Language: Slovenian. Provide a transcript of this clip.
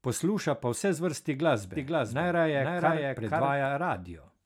Posluša pa vse zvrsti glasbe, najraje kar predvaja radio.